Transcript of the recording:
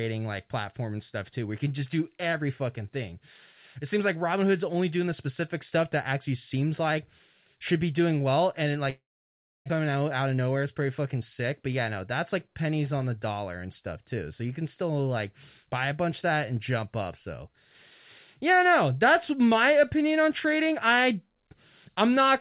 trading like platform and stuff too, We can just do every fucking thing. It seems like Robinhood's only doing the specific stuff that actually seems like should be doing well, and like coming out out of nowhere is pretty fucking sick. But yeah, no, that's like pennies on the dollar and stuff too. So you can still like buy a bunch of that and jump up. So yeah, no, that's my opinion on trading. I, I'm not